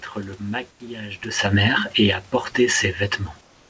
mettre le maquillage de sa mère et à porter ses vêtements.